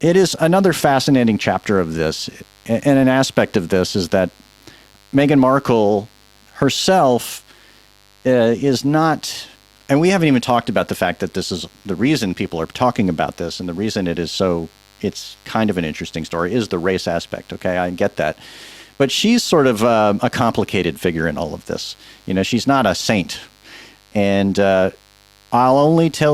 it is another fascinating chapter of this, and an aspect of this is that Meghan Markle herself uh, is not. And we haven't even talked about the fact that this is the reason people are talking about this, and the reason it is so it's kind of an interesting story is the race aspect. Okay, I get that. But she's sort of um, a complicated figure in all of this. You know, she's not a saint. And uh, I'll only tell